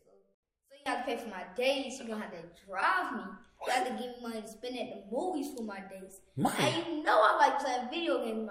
so, so you have to pay for my days, you gonna have to drive me for my days. Man. And you know I like playing video games with